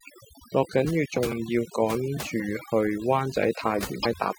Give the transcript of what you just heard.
落緊雨仲要趕住去灣仔太原街打